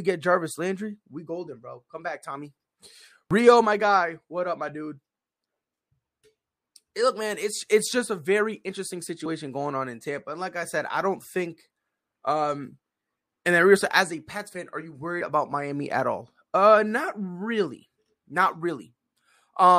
get Jarvis Landry, we golden, bro. Come back, Tommy. Rio, my guy. What up, my dude? Hey, look, man, it's it's just a very interesting situation going on in Tampa. And like I said, I don't think um and then Rio said, as a Pats fan, are you worried about Miami at all? Uh not really. Not really.